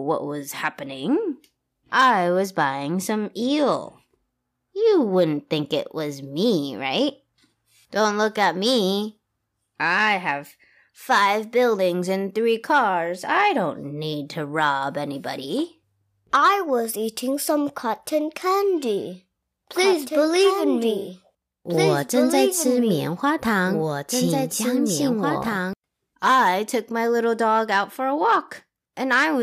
what was happening. I was buying some eel. You wouldn't think it was me, right? Don't look at me. I have five buildings and three cars. I don't need to rob anybody. I was eating some cotton candy. Please believe in me. I took my little dog out for a walk, and I